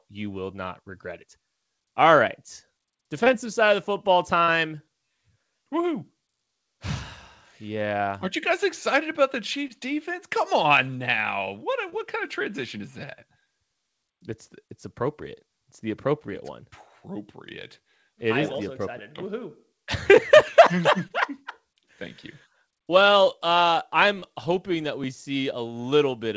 you will not regret it all right defensive side of the football time Woo! yeah. Aren't you guys excited about the Chiefs defense? Come on now. What a, what kind of transition is that? It's it's appropriate. It's the appropriate one. Appropriate. It I'm is also the appropriate. excited. Woohoo! Thank you. Well, uh, I'm hoping that we see a little bit